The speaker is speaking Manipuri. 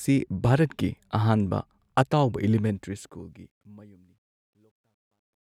ꯑꯁꯤ ꯚꯥꯔꯠꯀꯤ ꯑꯍꯥꯟꯕ ꯑꯇꯥꯎꯕ ꯏꯂꯤꯃꯦꯟꯇꯔꯤ ꯁ꯭ꯀꯨꯜꯒꯤ ꯃꯌꯨꯝꯅꯤ ꯂꯣꯛꯇꯥꯛ ꯄꯥꯠꯇ